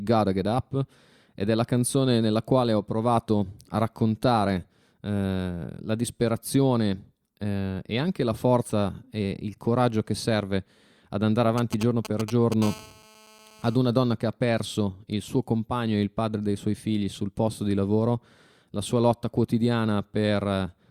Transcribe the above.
Gotta Get Up ed è la canzone nella quale ho provato a raccontare eh, la disperazione eh, e anche la forza e il coraggio che serve ad andare avanti giorno per giorno ad una donna che ha perso il suo compagno e il padre dei suoi figli sul posto di lavoro, la sua lotta quotidiana per